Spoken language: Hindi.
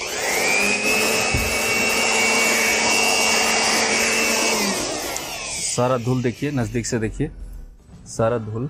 सारा धूल देखिए नज़दीक से देखिए सारा धूल